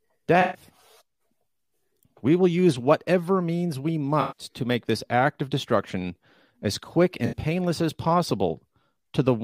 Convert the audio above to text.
Death. We will use whatever means we must to make this act of destruction as quick and painless as possible to the